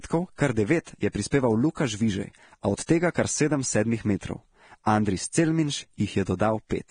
zadetkov, kar devet, je prispeval Luka Žvižej, a od tega kar sedem s sedmih metrov, Andris Celminš jih je dodal pet.